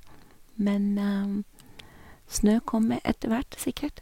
Men snø kommer etter hvert, sikkert.